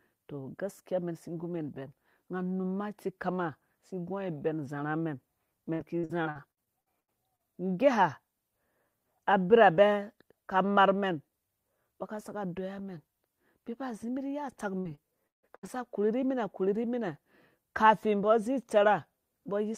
tɔ gaskiya mɛn si gu mɛn ibɛn nga num ma tsekam nga si gua bɛn zharha mɛn mɛn ki zharha ngge ha abirhabɛ ko marh mɛn mbɔ ka saka deyiwa mɛn. mbi ba zi mbi rhi iya atsak mbi ka za korhe rhi minɛ korhe rhi minɛ kafe mbo zi itserha mbɔ yisa